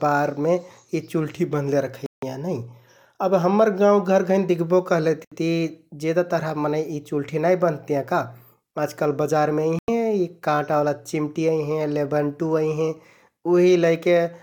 बारमे यि चुल्ठि बँध्ले रखैतियाँ नै । अब हम्मर गाउँघर घैंइन दिख्बो कहलेतिति जेदा तरह मनैं यि चुल्ठि नाइ बँधतियाँ का । आजकाल बजारमे अइहें यि काँटावाला चिम्टि अइहें, लेबन्टु अइहें । उहि लैके